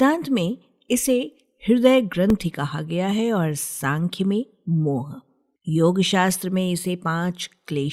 वेदांत में इसे हृदय ग्रंथि कहा गया है और सांख्य में मोह योग शास्त्र में इसे पांच क्लेशों